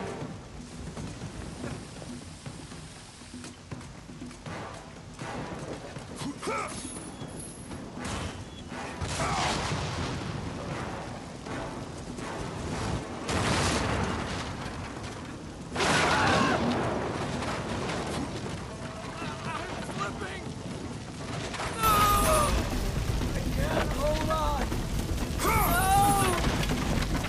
Yeah.